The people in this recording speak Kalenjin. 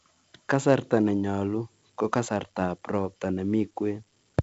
Kasarta nenyolu ko kasartab ropta nemi kwen